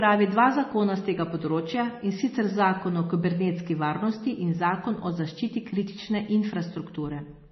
pripravi dva zakona s tega področja, in sicer zakon o kibernetski varnosti in zakon o zaščiti kritične infrastrukture.